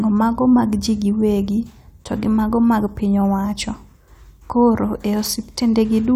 mago mag ji giwegi, to gi mago mag piny owacho. Koro e osiptendegi